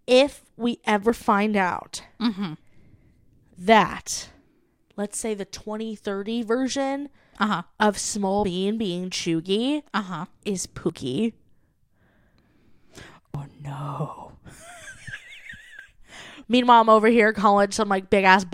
if we ever find out mm-hmm. that, let's say the 2030 version uh-huh. of Small Bean being Chugi uh-huh. is Pookie. Oh no. Meanwhile, I'm over here calling some like big ass